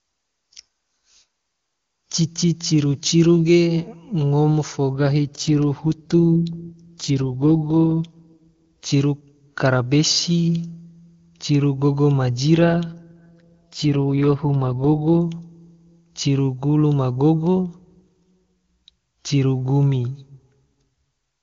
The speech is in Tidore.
Cici ciru-ciru ge, ngom fo gahi ciru hutu, ciru gogo, ciru karabesi, ciru gogo ma jira, ciru yohu ma gogo, ciru gulu ma gogo. ciru gumi